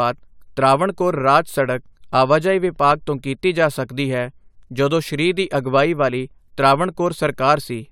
ਤ੍ਰਾਵਣਕੋਰ ਰਾਜ ਸੜਕ ਆਵਾਜਾਈ ਵਿਭਾਗ ਤੋਂ ਕੀਤੀ ਜਾ ਸਕਦੀ ਹੈ, ਜਦੋਂ ਸ਼੍ਰੀ ਦੀ ਅਗਵਾਈ ਵਾਲੀ ਤ੍ਰਾਵਣਕੋਰ ਸਰਕਾਰ ਸੀ।